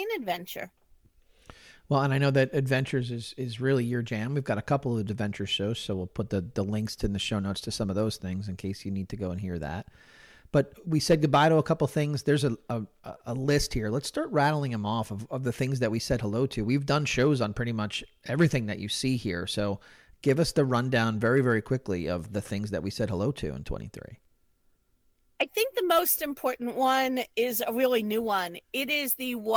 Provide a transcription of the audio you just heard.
adventure. Well, and I know that adventures is is really your jam. We've got a couple of adventure shows, so we'll put the the links in the show notes to some of those things in case you need to go and hear that. But we said goodbye to a couple things. There's a, a, a list here. Let's start rattling them off of, of the things that we said hello to. We've done shows on pretty much everything that you see here. So give us the rundown very, very quickly of the things that we said hello to in 23. I think the most important one is a really new one. It is the